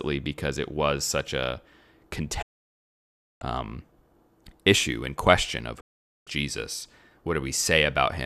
because it was such a contentious um, issue and question of Jesus? What do we say about